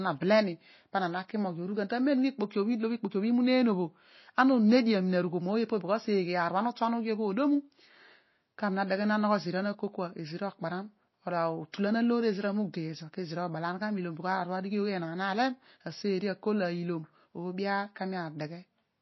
beleni pana naki moghi orughan, temen obho ikpoki bho imuneen bho, kpoki ilo ikpoki bho imuneen bho, ana onedio amina arughom ooy opo bho aar bho adigh bho keghe aar bho ana utuan usi bho olo mu kami nadeghe nanogho zeena nakol kua ezira okparam otulan aloor ezira mogei ezo ezira obalan gha milom aar bho adighi bho enaan nalem aseeri akoa ilom oobi aar kami adeghe.